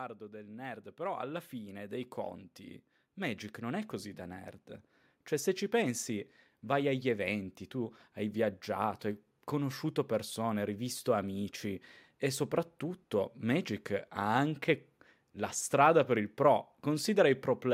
del nerd, però alla fine dei conti Magic non è così da nerd. Cioè se ci pensi, vai agli eventi, tu hai viaggiato, hai conosciuto persone, rivisto amici e soprattutto Magic ha anche la strada per il pro. Considera i pro